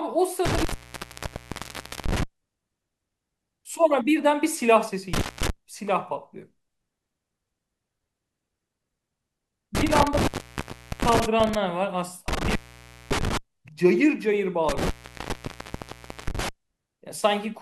o sırada Sonra birden bir silah sesi Silah patlıyor. var. As cayır cayır bağırıyor Ya sanki